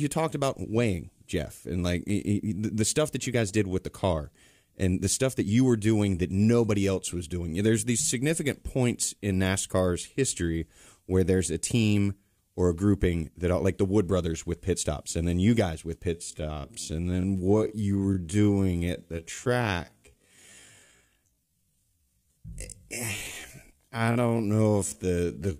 talked about weighing Jeff, and like the stuff that you guys did with the car and the stuff that you were doing that nobody else was doing. There's these significant points in NASCAR's history where there's a team or a grouping that like the Wood brothers with pit stops and then you guys with pit stops and then what you were doing at the track. I don't know if the the